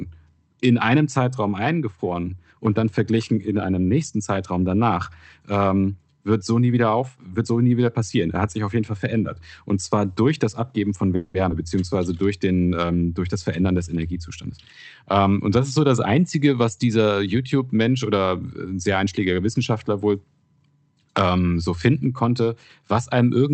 in einem Zeitraum eingefroren, und dann verglichen in einem nächsten Zeitraum danach, ähm, wird so nie wieder auf, wird so nie wieder passieren. Er hat sich auf jeden Fall verändert. Und zwar durch das Abgeben von Wärme, beziehungsweise durch, den, ähm, durch das Verändern des Energiezustandes. Ähm, und das ist so das Einzige, was dieser YouTube-Mensch oder ein äh, sehr einschlägiger Wissenschaftler wohl ähm, so finden konnte, was einem irgendwie